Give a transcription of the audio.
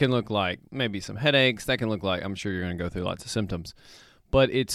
can look like maybe some headaches. That can look like I'm sure you're going to go through lots of symptoms. But it's